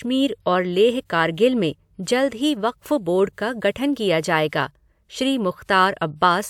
कश्मीर और लेह कारगिल में जल्द ही वक़्फ़ बोर्ड का गठन किया जाएगा, श्री मुख़्तार अब्बास